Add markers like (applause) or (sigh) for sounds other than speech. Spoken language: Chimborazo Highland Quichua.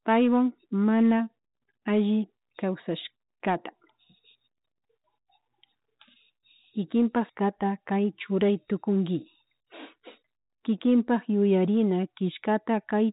paywan mana alli kawsashkata, kikinpas ka kay churay tukunki kikinpak (noised) yuyarina killkata kaypi